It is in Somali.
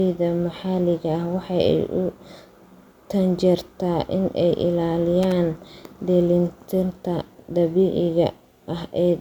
maxaliga ahi waxa ay u janjeertaa in ay ilaaliyaan dheelitirnaanta dabiiciga ah ee